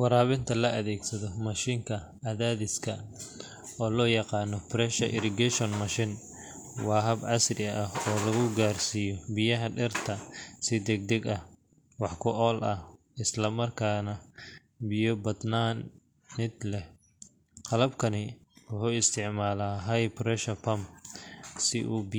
Waraabinta la adeegsado mashiinka cadaadiska, oo loo yaqaan pressure irrigation machine, waa hab casri ah oo lagu gaarsiiyo biyaha dhirta si degdeg ah, wax ku ool ah, isla markaana biyo-badbaadin leh. Qalabkani wuxuu isticmaalaa high pressure pump si uu